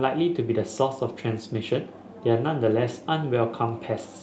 unlikely to be the source of the transmission they are nonetheless unwelcome pests